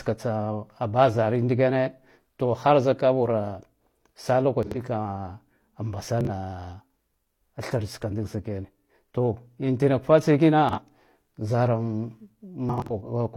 tskatsa “ba zarin ndikene to har zika wura salokaci ka ambasana thrtska ndizikene to intinak fatsiya kina zaram man